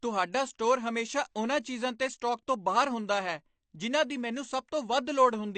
ਤੁਹਾਡਾ ਸਟੋਰ ਹਮੇਸ਼ਾ ਉਨ੍ਹਾਂ ਚੀਜ਼ਾਂ 'ਤੇ ਸਟਾਕ ਤੋਂ ਬਾਹਰ ਹੁੰਦਾ ਹੈ ਜਿਨ੍ਹਾਂ ਦੀ ਮੈਨੂੰ ਸਭ ਤੋਂ ਵੱਧ ਲੋੜ ਹੁੰਦੀ